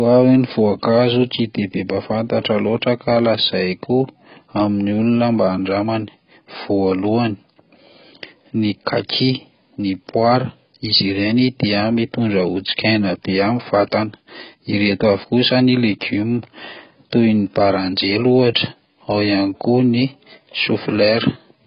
avy ny voankazo tsy de be mpafantatra loatra ka lazaiko amin'ny olona mba handramany: voalohany, ny kaki, ny poara, izy ireny dia mitondra otrikaina be amin'ny vatana; ireto avy kosa ny legioma: toy ny baranjely ohatra, ao ihany koa ny choux fleur.